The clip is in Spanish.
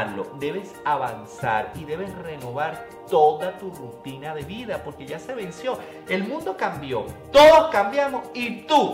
debes avanzar y debes renovar toda tu rutina de vida porque ya se venció. El mundo cambió, todos cambiamos y tú